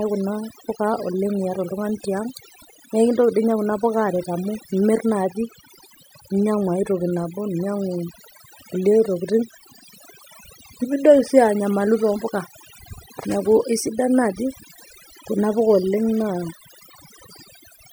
kuna puka oleng' iata oltung'ani tiang' naa kintoki ninye puka amu imir naaji ninyang'u ai toki nabo ninyang'u kulie tokitin. Nemintoki sii anyamalu too mpuka, neeku esidan naaji kuna puka oleng'